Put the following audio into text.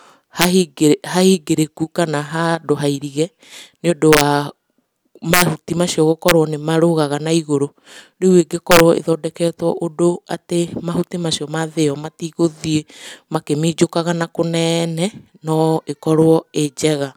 hahingĩrĩku kana handũ hairige nĩ ũndũ wa mahuti macio nĩ marũgaga maigũrũ, koguo ĩngĩkorwo ĩthondeketwo ũndũ atĩ mahuti macio mathĩyo matigũthiĩ makĩminjukaga nakũu kũnene no ĩkorwo